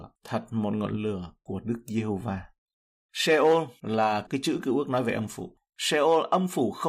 thật một ngọn lửa của Đức Giê-hô-va. Sheol là cái chữ cựu ước nói về âm phủ. Sheol âm phủ không